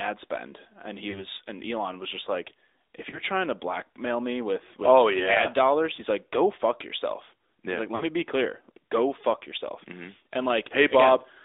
ad spend, and he was and Elon was just like, if trying to blackmail me with, with oh yeah ad dollars, he's like, go fuck yourself. Yeah. He's like, let clear, go fuck yourself. Mm-hmm. And like, hey again, Bob,